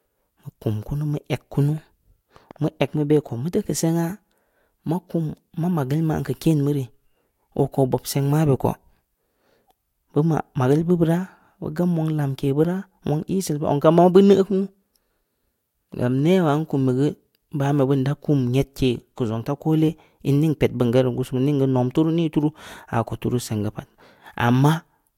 Mu kum kunu, mu eg kunu, mu egg mu beyi ko, mu teu keu sengha ma kum, ma mageul mu man keu ken ri mu rii, ooko o bob seng mabe ko. Bu ma mageul bu beura, bu gam wong lamke beura, wong iisel be beura, zong kambeud bu neu kunu. Gam newaa nkummeu geu, banbe bun da kuum nyedke keu zong ta koole, iin ning ped bun ga rii ngussuma, ning geu nom turu, nii turu, aako turu seng geu pat, ammaa,